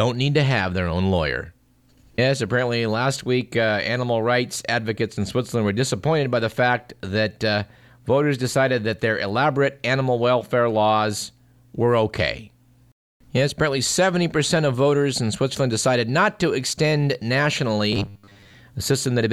don't need to have their own lawyer. Yes, apparently last week, uh, animal rights advocates in Switzerland were disappointed by the fact that uh, voters decided that their elaborate animal welfare laws were okay. Yes, apparently 70% of voters in Switzerland decided not to extend nationally a system that had